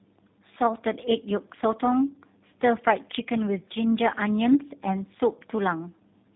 salted egg yolk sotong Stir Fried Chicken With Ginger Onions and Soup Tulang